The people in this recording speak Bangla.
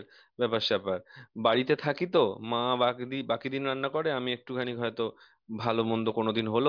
ব্যাপার স্যাপার বাড়িতে থাকি তো মা বাকি দিন বাকি দিন রান্না করে আমি একটুখানি হয়তো ভালো মন্দ কোনো দিন হলো